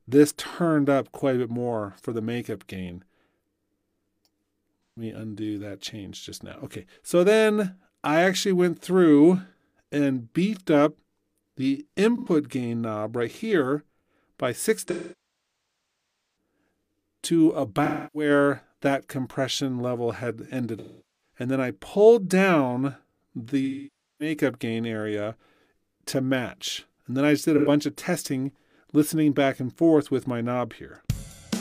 this turned up quite a bit more for the makeup gain. me undo that change just now. Okay, so then I actually went through and beefed up the input gain knob right here by six to about where that compression level had ended And then I pulled down the makeup gain area to match. And then I just did bunch of testing, listening back and forth with my knob here.